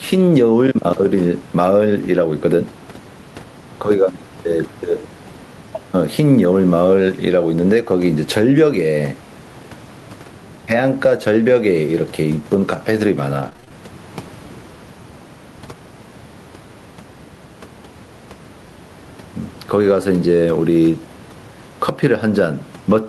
흰 여울 마을이, 마을이라고 있거든. 거기 가면 이제 그, 어, 흰 여울 마을이라고 있는데 거기 이제 절벽에 해안가 절벽에 이렇게 이쁜 카페들이 많아. 음, 거기 가서 이제 우리 커피를 한 잔,